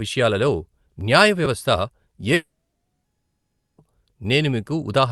విషయాలలో న్యాయ వ్యవస్థ నేను మీకు ఉదాహరణ